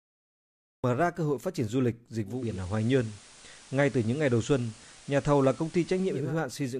mở ra cơ hội phát triển du lịch, dịch vụ biển ở Hoài Nhơn. Ngay từ những ngày đầu xuân, nhà thầu là công ty trách nhiệm hữu hạn xây dựng